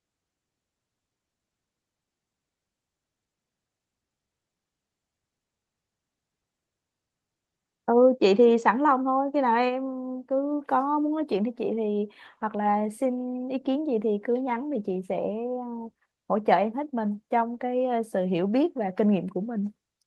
ừ chị thì sẵn lòng thôi khi nào em cứ có muốn nói chuyện với chị thì hoặc là xin ý kiến gì thì cứ nhắn thì chị sẽ ờ, hỗ trợ em hết mình trong cái ờ, sự hiểu biết và kinh nghiệm của mình